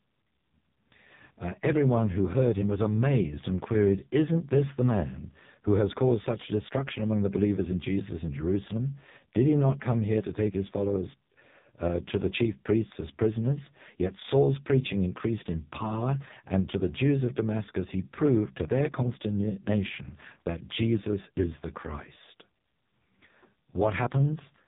Uh, everyone who heard him was amazed and queried, Isn't this the man who has caused such destruction among the believers in Jesus in Jerusalem? Did he not come here to take his followers uh, to the chief priests as prisoners? Yet Saul's preaching increased in power, and to the Jews of Damascus he proved to their consternation that Jesus is the Christ. What happens?